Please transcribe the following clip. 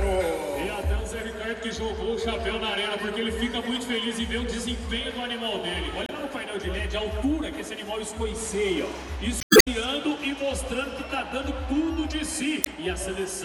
Breno? Zé Ricardo que jogou o chapéu na arena, porque ele fica muito feliz em ver o desempenho do animal dele. Olha lá no painel de LED a altura que esse animal escoiceia, Escoiceando e mostrando que tá dando tudo de si. E a seleção